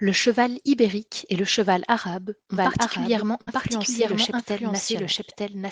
Le cheval ibérique et le cheval arabe ont particulièrement influencé le cheptel national.